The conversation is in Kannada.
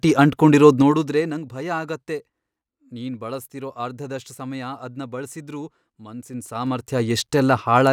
ಅಂಟ್ಕೊಂಡಿರೋದ್ ನೋಡುದ್ರೇ ನಂಗ್ ಭಯ ಆಗತ್ತೆ. ನೀನ್ ಬಳಸ್ತಿರೋ ಅರ್ಧದಷ್ಟ್ ಸಮಯ ಅದ್ನ ಬಳಸಿದ್ರೂ ಮನ್ಸಿನ್ ಸಾಮರ್ಥ್ಯ ಎಷ್ಟೆಲ್ಲ